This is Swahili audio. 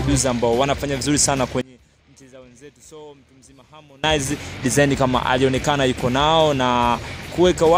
maproducer ambao wanafanya vizuri sana kwenye nchi za wenzetu, so mtu mzima Harmonize design kama alionekana yuko nao na kuweka